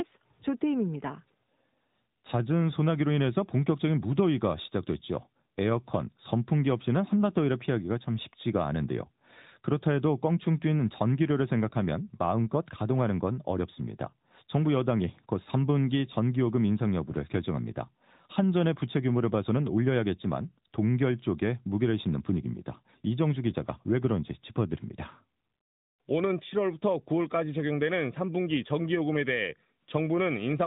조태임입니다. 잦은 소나기로 인해서 본격적인 무더위가 시작됐죠. 에어컨, 선풍기 없이는 한낮더위를 피하기가 참 쉽지가 않은데요. 그렇다 해도 껑충 뛰는 전기료를 생각하면 마음껏 가동하는 건 어렵습니다. 정부 여당이 곧 3분기 전기요금 인상 여부를 결정합니다. 한전의 부채 규모를 봐서는 올려야겠지만 동결 쪽에 무게를 싣는 분위기입니다. 이정주 기자가 왜 그런지 짚어드립니다. 오는 7월부터 9월까지 적용되는 3분기 전기요금에 대해 정부는 인상